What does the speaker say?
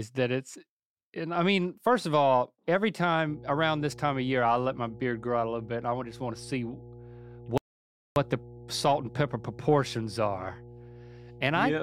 that it's, and I mean, first of all, every time around this time of year, I let my beard grow out a little bit. I just want to see what the salt and pepper proportions are. And I, yep. I would